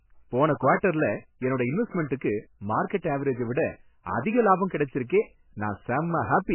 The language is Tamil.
போன குவார்ட்டர்ல என்னோட இன்வெஸ்ட்மெண்டுக்கு மார்கெட் ஆவரேஜ விட அதிக லாபம் கிடைச்சிருக்கே! நான் செம்ம ஹாப்பி!